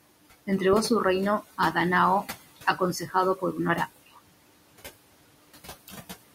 Entregó su reino a Dánao aconsejado por un oráculo.